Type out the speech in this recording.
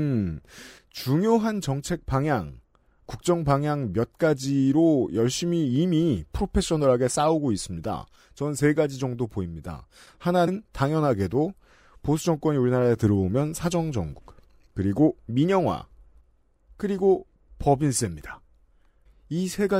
중요한 정책 방향, 국정 방향 몇 가지로 열심히 이미 프로페셔널하게 싸우고 있습니다. 전 세 가지 정도 보입니다. 하나는 당연하게도 보수 정권이 우리나라에 들어오면 사정 정국, 그리고 민영화, 그리고 법인세입니다. 이세